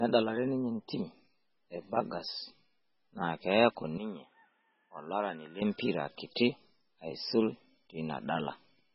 enedlare ninye entim e bagas naa kiaku ninye olarani lempira kiti aisul teina dala